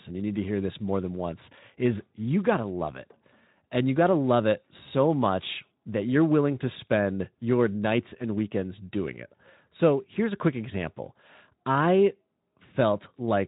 and you need to hear this more than once is you got to love it. And you got to love it so much that you're willing to spend your nights and weekends doing it. So, here's a quick example. I felt like